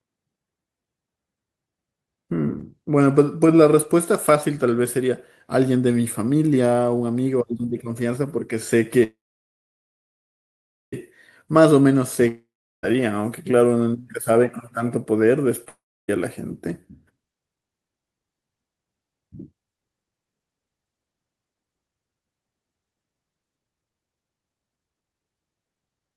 Mm, Bueno, pues, pues la respuesta fácil tal vez sería alguien de mi familia, un amigo, alguien de confianza, porque sé que, más o menos sé aunque claro, uno nunca sabe con tanto poder después haría la gente.